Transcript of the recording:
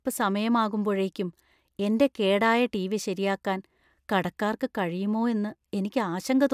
സമയമാകുമ്പോഴേക്കും എന്‍റെ കേടായ ടിവി ശരിയാക്കാൻ കടക്കാർക്ക് കഴിയുമോ എന്നു എനിക്ക് ആശങ്ക